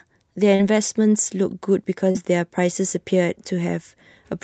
their investments look good because their prices appeared to have